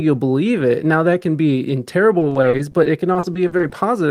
you'll believe it now that can be in terrible ways but it can also be in very positive